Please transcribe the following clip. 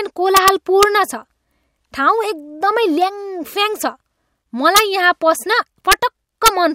कोलाहलपूर्ण छ, ठाउँ एकदमै ल्याङफ्याङ छ, मलाई यहाँ पस्न पटक्क मन